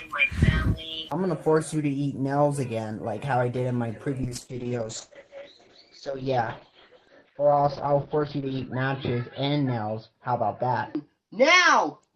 force you to eat nails again, like how I did in my previous videos. So yeah. Or else I'll force you to eat matches and nails. How about that? Now,